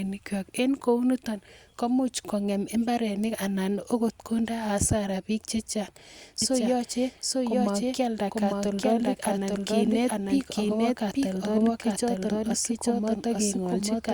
imbarenikwak, en kou niton komuch kongem mbarenik anan agot konde hasara bik che chang. So yoche komakialda katoltolik anan kinet bik agobo katoltolik che choton asi komotokeng'olchi